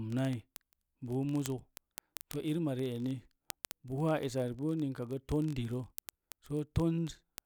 komnai bugu muzo irima ri eni bugu essas bo ningkagə tondirə tonz